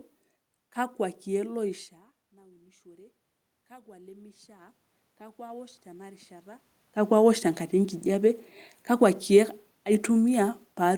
kakwa keek loishaa naunishore kakwa lomishaa, kakwa aosh tena rishata, kakwa tengata enkijape, kakwa keek aitumiya